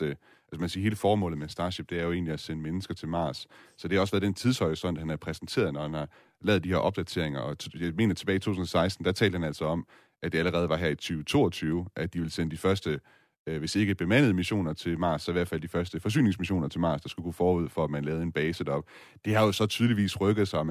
altså man siger, hele formålet med Starship, det er jo egentlig at sende mennesker til Mars. Så det har også været den tidshorisont, han har præsenteret, når han har lavet de her opdateringer, og jeg mener tilbage i 2016, der talte han altså om, at det allerede var her i 2022, at de ville sende de første, øh, hvis ikke bemandede missioner til Mars, så i hvert fald de første forsyningsmissioner til Mars, der skulle gå forud for, at man lavede en base derop. Det har jo så tydeligvis rykket sig, og man